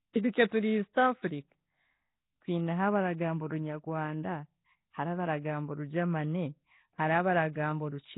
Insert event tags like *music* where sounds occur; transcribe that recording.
*laughs* itwe turi East Africa, twineho abaragamba Orunyagwanda, hariho abaragamba oru Germany, hariho abaragamba